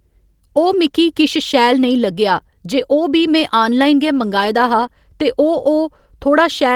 ओह् मिकी किश शैल नेईं लग्गेआ जे ओह् बी में आनलाइन गै मगांए दा हा ते ओह् ओह् थोह्‌ड़ा शैल